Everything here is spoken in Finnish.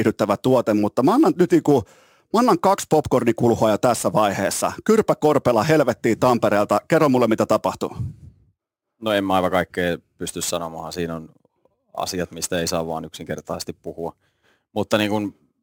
viihdyttävä tuote, mutta mä annan nyt iku, niinku- Mä annan kaksi popcornikulhoa tässä vaiheessa. Kyrpä Korpela helvettiin Tampereelta. Kerro mulle, mitä tapahtuu. No en mä aivan kaikkea pysty sanomaan. Siinä on asiat, mistä ei saa vaan yksinkertaisesti puhua. Mutta niin kun